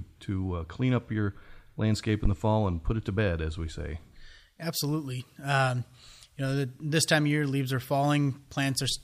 to uh, clean up your landscape in the fall and put it to bed, as we say. Absolutely. Um, you know, the, this time of year, leaves are falling, plants are